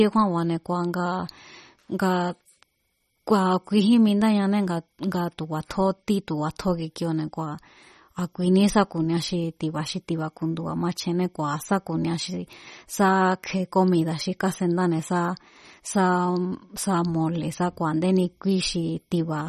kjúánba̱ne̱ kua̱ nga, nga kuijín mindáñané nga tu̱ ku̱a̱tjó tí tu̱ ku̱a̱tjó kioo̱ne̱ kua̱ a̱kuiní sá ku̱nia xi ti̱ba̱ ku̱ndu̱ba̱ machjenné kua̱ sáku̱nia xi sa kje̱ kómida̱ xi kásendáne̱ sá, sá sámole̱ sa ku a̱ndéni kúí xi ti̱ba̱